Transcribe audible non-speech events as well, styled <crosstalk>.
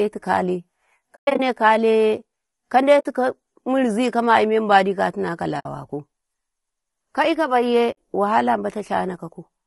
etu kale, ka ene kale kadetu ka <hesitation> mirzi kamayi mendi katuna ka lawa ka ikabaiye wahala ƃata shana kau